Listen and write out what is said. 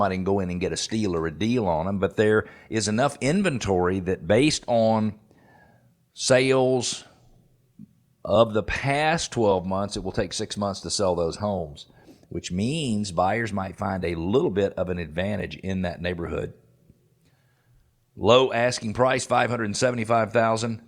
somebody can go in and get a steal or a deal on them, but there is enough inventory that based on sales of the past 12 months, it will take six months to sell those homes which means buyers might find a little bit of an advantage in that neighborhood. Low asking price 575,000,